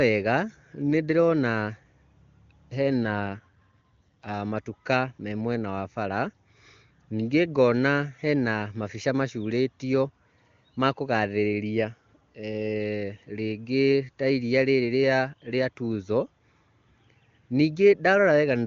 wega nĩndĩrona hena matuka me mwena wa bara, ningĩ ngona hena mabica macurĩtio ma kũga thĩrĩria rĩngĩ ta ee iria rĩrĩ rĩa rĩa Tuzo. Ningĩ ndarora wega